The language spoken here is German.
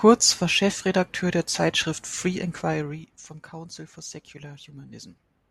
Kurtz war Chefredakteur der Zeitschrift Free Inquiry vom "Council for Secular Humanism".